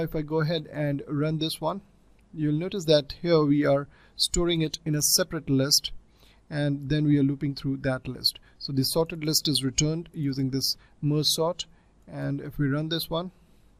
if I go ahead and run this one you'll notice that here we are storing it in a separate list and then we are looping through that list so the sorted list is returned using this merge sort and if we run this one